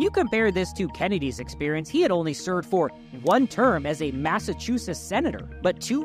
you compare this to Kennedy's experience, he had only served for one term as a Massachusetts senator. But two